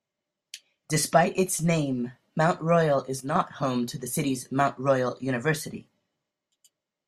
Despite its name, Mount Royal is not home to the city's Mount Royal University.